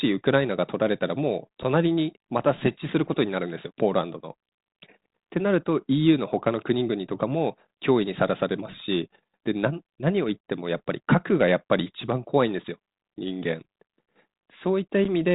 しウクライナが取られたらもう隣にまた設置することになるんですよポーランドの。ってなると EU の他の国々とかも脅威にさらされますしでなん何を言ってもやっぱり核がやっぱり一番怖いんですよ人間。そういった意味